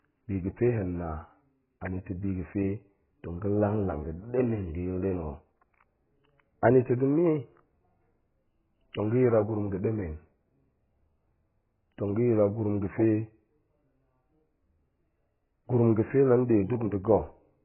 bi ga̱fe yen na. ani to bi ga̱fe. tong ga̱ lang lang ga̱ ɗemen ga̱ yil nɗe na̱ ho. anito ga̱me. tong ga̱ yir a gurum ga̱ ɗemen. tong ga̱ yir a gurum ga̱fe, gurum ga̱fe la nɗe duk nda̱ ga̱,